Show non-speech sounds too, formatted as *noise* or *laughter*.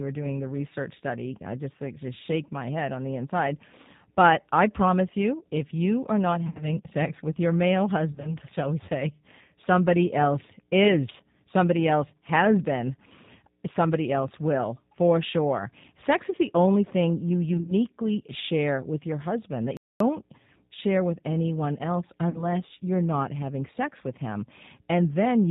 were doing the research study. I just think just shake my head on the inside. But I promise you, if you are not having sex with your male husband, *laughs* shall we say, somebody else is, somebody else has been, somebody else will. For sure. Sex is the only thing you uniquely share with your husband that don't share with anyone else unless you're not having sex with him. And then